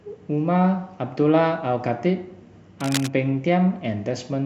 Umar Abdullah Al Khatib Ang Peng Tiam and Desmond